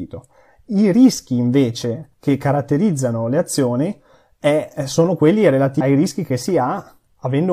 I rischi invece che caratterizzano le azioni è, sono quelli relativi ai rischi che si ha avendo